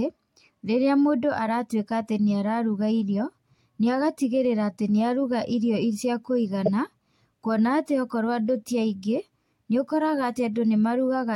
rĩrĩa mũndũ aratuĩka atĩ nĩ araruga irio, nĩ agatigĩrĩra atĩ nĩ aruga cia kũigana, kuona atĩ okorwo andũ ti aingĩ, nĩ ũkoraga atĩ andũ nĩ marugaga